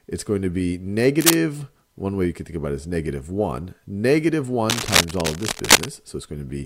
it's going to be negative. One way you could think about it is negative one, negative one times all of this business. So it's going to be